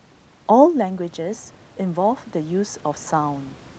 all languages involve the use of sound